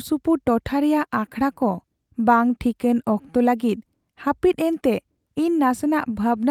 ᱥᱩᱨᱥᱩᱯᱩᱨ ᱴᱚᱴᱷᱟ ᱨᱮᱭᱟᱜ ᱟᱠᱷᱲᱟ ᱠᱚ ᱵᱟᱝ ᱴᱷᱤᱠᱟᱹᱱ ᱚᱠᱛᱚ ᱞᱟᱹᱜᱤᱫ ᱦᱟᱹᱯᱤᱫ ᱮᱱᱛᱮ ᱤᱧ ᱱᱟᱥᱮᱱᱟᱜ ᱵᱷᱟᱵᱽᱱᱟᱧ